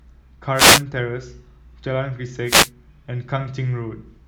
Carmen Terrace Jalan Grisek and Kang Ching Road